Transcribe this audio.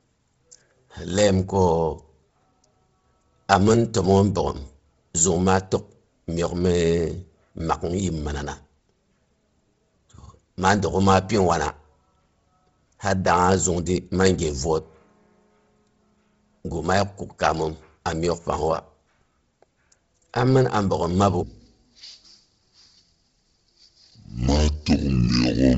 hi ləiəm ko mɨn təmongngom bogghom zung ma tək miok mi mak'ung yim manana? Ma dək'u maa pin wana? Hal dangnga zungdi man gye vwoot gu ma kuk kaamum a miok pangnguwa? A mɨn a bogghom mabu, ma tək mok'oom,